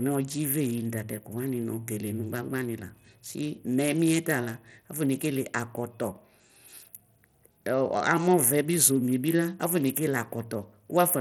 nɔ dzi veyi nʋ tatɛkʋ wanɩ nokele nʋ gbagbane la si nɛmiɛ ya afɔ nekele akɔtɔ amɔvɛ bi zomibi la afɔnekele akɔtɔ kʋ